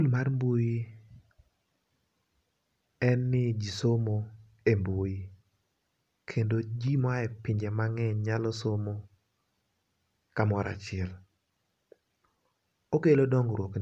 mar mbui en ni ji somo e mbui, kendo ji moa e pinje mang'eny nyalo somo kamoro achiel. Okelo dongruok